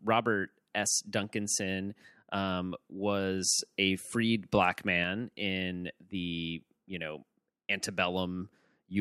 Robert S. Duncanson um, was a freed black man in the you know antebellum